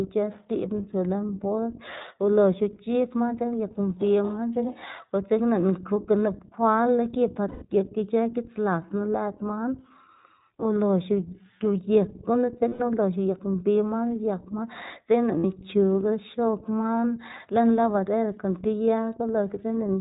ic̲h̲ë diꞌb tsu lën bols, ulox uc̲h̲ib man dzekna uyak mbi man dzekna bo dzekna lëꞌná kuga nup kwal lo gi par geꞌk ic̲h̲ë gis lasnu lëd man olox uyek gunu dzekna ulox uyak mbi man uyak man dzekna lëꞌná ichugla xog man lën labadera con ti yaga dzekna. Uloxga dzekna lëꞌná